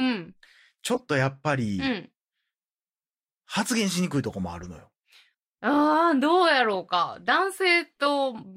ん、ちょっとやっぱり、うん、発言しにくいとこもあるのよ。ああ、どうやろうか。男性とま